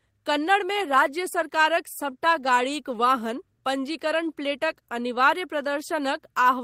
कन्नड़मे राज्य सरकारक सबटा गाड़ीक वाहन पञ्जीकरण प्लेटक अनिवार्य प्रदर्शनक